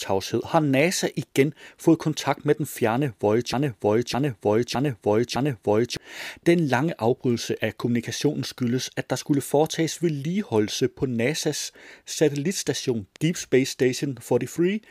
radiotavshed har NASA igen fået kontakt med den fjerne Voyager Den lange afbrydelse af kommunikationen skyldes, at der skulle foretages vedligeholdelse på NASA's satellitstation Deep Space Station 43